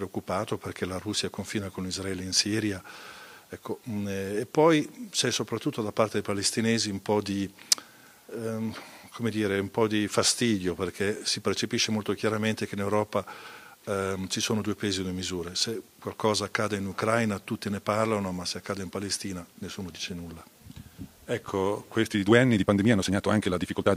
preoccupato perché la Russia confina con Israele in Siria, ecco, mm, eh, e poi c'è soprattutto da parte dei palestinesi un po' di ehm, come dire, un po' di fastidio perché si percepisce molto chiaramente che in Europa ehm, ci sono due pesi e due misure. Se qualcosa accade in Ucraina tutti ne parlano, ma se accade in Palestina nessuno dice nulla. Ecco, questi due anni di pandemia hanno segnato anche la difficoltà